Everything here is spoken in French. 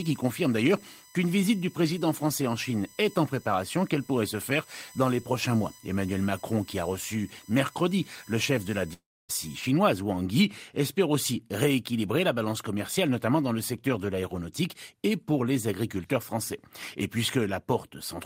qui confirme d'ailleurs qu'une visite du président français en Chine est en préparation, qu'elle pourrait se faire dans les prochains mois. Emmanuel Macron, qui a reçu mercredi le chef de la diplomatie chinoise, Wang Yi, espère aussi rééquilibrer la balance commerciale, notamment dans le secteur de l'aéronautique et pour les agriculteurs français. Et puisque la porte